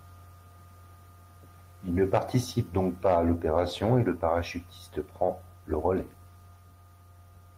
Ils ne participent donc pas à l'opération et le parachutiste prend le relais.